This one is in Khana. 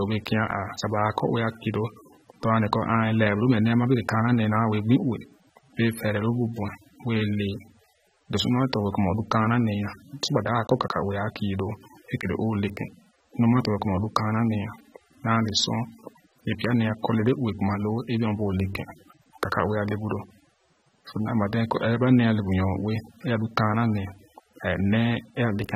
o bee kia àà sa ba kɔ ue a kü loo dorna nee kɔ anye nee ama bere kaana nee naa wɛɛ gbo ue bɛɛ fɛrɛloo bu buɛ wɛɛ lee lo sor nyo tɔrge kɔ mɛ olu kaana nee sor ba dap a korkalkawe a kü loo e kere o le ken mma tɔrge kɔ olu kaana nee naa le sor e pya nee akɔ leele ue kuma loo e nyobee o le ke kaka ue ale bu lo so mda ɛnma dee kɔ ere ba ale bu nyo ue alu kaana nee ɛɛ nee ale keh